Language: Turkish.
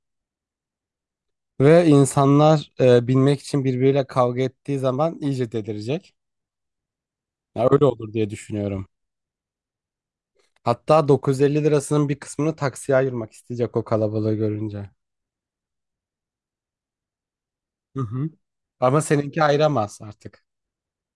Ve insanlar e, binmek için birbiriyle kavga ettiği zaman iyice delirecek. Ya öyle olur diye düşünüyorum. Hatta 950 lirasının bir kısmını taksiye ayırmak isteyecek o kalabalığı görünce. Hı hı. Ama seninki ayıramaz artık.